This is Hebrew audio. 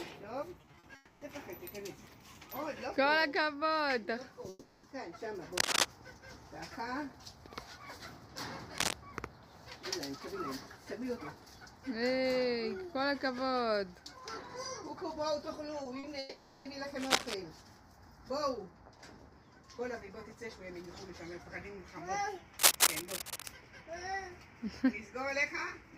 טוב? לא? תפחד, תיכנס. עוד, לא כל הכבוד. לא פה, כאן, שמה, בוא. ככה. היי, כל הכבוד. קוקו, בואו תאכלו, הנה, מי לכם אוכל. בואו. בוא נביא, בוא תצא שהם ילכו לשם, הם מפחדים מלחמות. כן, בוא. נסגור עליך?